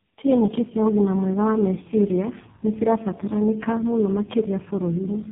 Cliniki cia ũgima mwega wa meciria nĩcirabatarikana mũno makĩria bũrũriinĩ